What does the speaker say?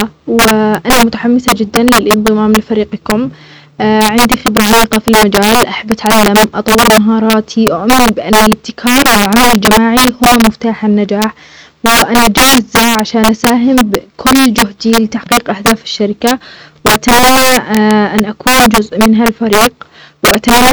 هذي. أنا شخص متحمس وأحب أشتغل بكل طاقتي لتحقيق النجاح. أؤمن بأهمية العمل الجماعي وأحب أكون جزء من فريق يساهم في تطوير الشركة. أنا دايمًا أبحث عن الفرص اللي تساعدني أطور مهاراتي وأخدم